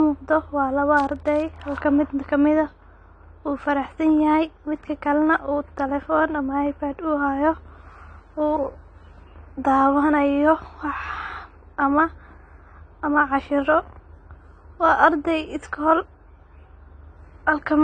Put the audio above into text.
muqdo waa arday mid ka mid ah u farahsanyahay midka kalena telephone ama ipad u hayoo u dawanayo wax ama cashir school